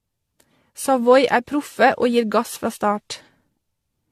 Savoy er proffe, og gir gass fra start.